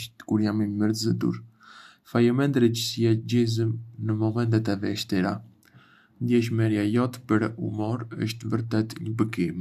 kur jam i mërzitur... Faleminderit çë sjell gëzim në momentet e vështira. Ndjeshmëria jote për humor është vërtet një bekim.